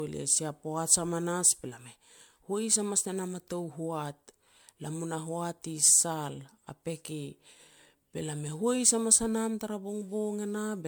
elia. Sia poaj hamanas be lam e hois hamanas ne nam a tou hoat. Lam mu na hoat i Sal, a peke, be lam hois hamas a nam tara bongbong e nah, be